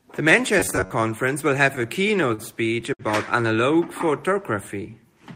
The Manchester conference will have a keynote speech about analogue photography.